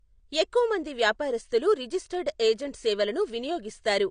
ఎక్కువ మంది వ్యాపారస్థులు రిజిస్టర్డ్ ఏజెంట్ సేవలను వినియోగిస్తారు.